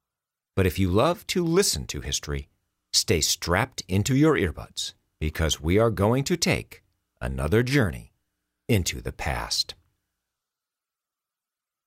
But if you love to listen to history, stay strapped into your earbuds because we are going to take another journey into the past.